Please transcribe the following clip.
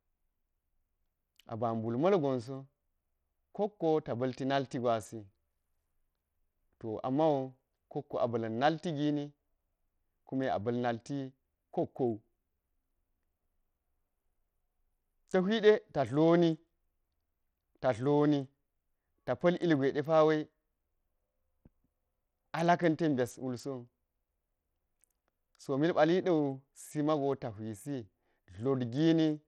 a ba mbul mal gonso kokkowo ta ba̱lti nalti gwasi to amau kokko a ba̱la̱n nalti gini, kume a bal nalti kokkowu ta̱ hwi ɗe ta dloni ta dloni ta ilgwe depawe a laka̱n ten byas wulsowu, so mil bali ɗa̱u simago ta hwi dlot gini